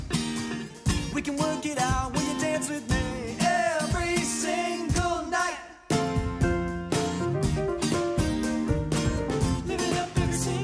We can work it out. Will you dance with me?